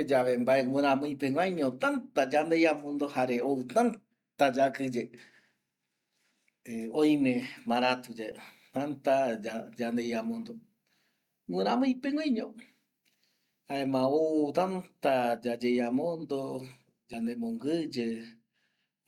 Oimeyave guɨramɨipeguaño täta mbae yandeiamondo jare ou täta yakɨye, oime marätuyae täta yandeiamondo guɨramɨipegüaiño jaema ou täta yayeiamondo yande monguɨye jaema